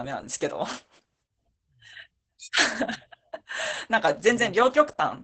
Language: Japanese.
メなんですけど なんか全然両極端、